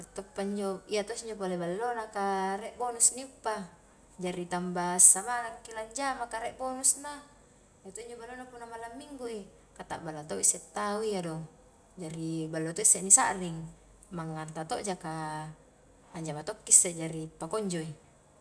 riek toppa injo, iya to isse injo pole ballona ka rie bonus ni uppa, jari tambah semangat ki lanjama ka rie bonusna, iya to' injo ballona punna malam minggu i ka ta'bala to isse tau iya do, jari ballo to isse ni sa'ring mangngang ta to'ja, ka anjama tosseki isse jari pakunjoi